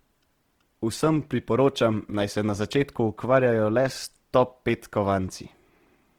Vsem priporočam, naj se na začetku ukvarjajo le s top pet kovanci.